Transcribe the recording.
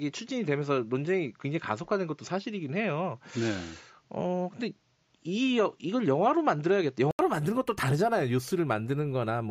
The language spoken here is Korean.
추진이 되면서 논쟁이 굉장히 가속화된 것도 사실이긴 해요. 네. 어 근데 이 이걸 영화로 만들어야겠다. 영화로 만드는 것도 다르잖아요. 뉴스를 만드는 거나